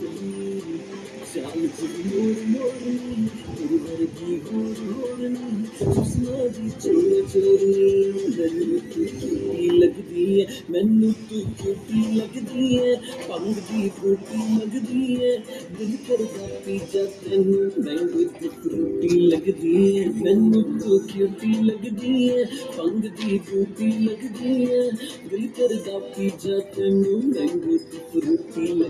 Jesus.